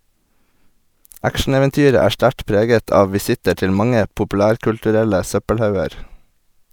Actioneventyret er sterkt preget av visitter til mange populærkulturelle søppelhauger.